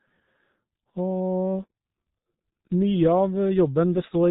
Og mye av jobben består